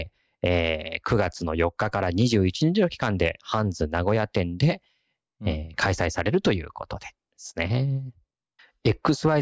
えー、9月の4日から21日の期間で、ハンズ名古屋店で、えー、開催されるということでですね。XYZ